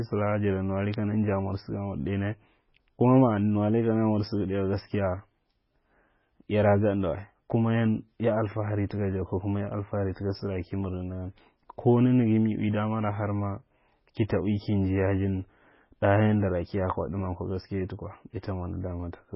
sala, jada nuwari kana inja amuar sa, a mwar ɗainya kuma maja nuwari a mwar saɗga, gaskiya yada ganda wa, kuma yan ya alfahari taka ja kuma ya alfahari taka sara ki murdi nan. Ko nanaga mi ui damara har ma ki ta ui kin jai ajin da yandara kiya da ɗaman kwa gaskiya i tukwa. Ya ta mwa nadama takar